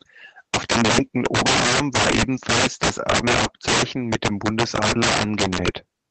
Auf dem linken Oberarm war ebenfalls das Ärmelabzeichen mit dem Bundesadler angenäht.